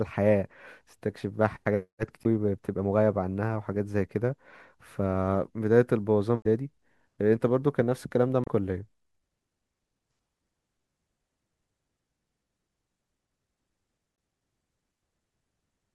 الحياة تستكشف بقى حاجات كتير قوي بتبقى مغيب عنها وحاجات زي كده فبداية البوظان اعدادي إيه، انت برضو كان نفس الكلام ده معاك ولا ايه؟